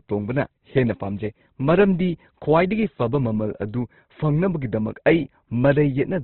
ꯇꯣꯡꯕꯅ ꯍꯦꯟꯅ ꯄꯥꯝꯖꯩ ꯃꯔꯝꯗꯤ ꯈ꯭ꯋꯥꯏꯗꯒꯤ ꯐꯕ ꯃꯃꯜ ꯑꯗꯨ ꯐꯪꯅꯕꯒꯤꯗꯃꯛ ꯑꯩ ꯃꯔꯩ